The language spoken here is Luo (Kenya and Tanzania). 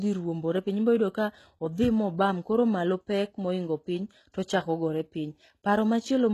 dhi ruombore piny. Iboyudo ka odhi mobam koro malo pek moingo piny, tochako gore piny. Paro machielo